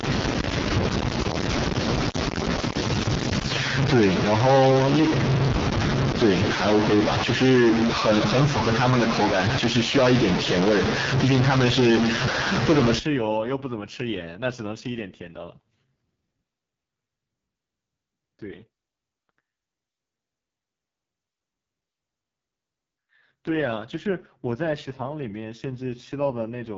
对，然后另对还 OK 吧，就是很很符合他们的口感，就是需要一点甜味儿，毕竟他们是 不怎么吃油，又不怎么吃盐，那只能吃一点甜的了。对。对呀，就是我在食堂里面甚至吃到的那